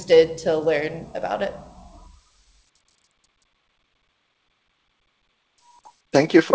to learn about it Thank you for